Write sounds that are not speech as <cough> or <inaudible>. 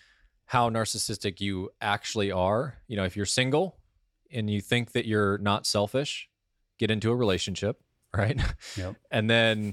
how narcissistic you actually are. You know, if you're single and you think that you're not selfish, get into a relationship, <laughs> right? Yep. and then